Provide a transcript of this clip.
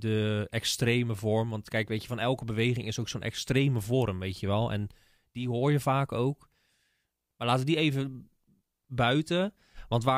de extreme vorm. Want kijk, weet je, van elke beweging is ook zo'n extreme vorm, weet je wel. En die hoor je vaak ook. Maar laten we die even buiten. Want waar